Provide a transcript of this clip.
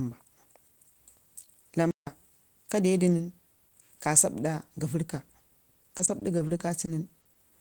lamba, lamba ka deda nən ka sabɗa gaavənka, ka sabɗu gaavərrka ci nən